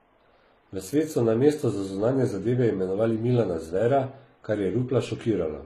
V svet so na mesto za zunanje zadeve imenovali Milana Zvera, kar je Rupla šokiralo.